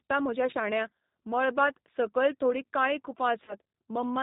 शकता म्हज्या शाण्या, मळबांत सकयलथोडीं काळीं कुपां आसात, मम्मान